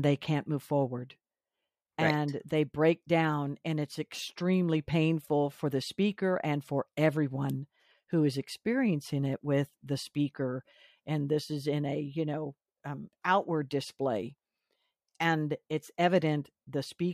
they can't move forward. Right. And they break down, and it's extremely painful for the speaker and for everyone who is experiencing it with the speaker. And this is in a, you know, um, outward display and it's evident the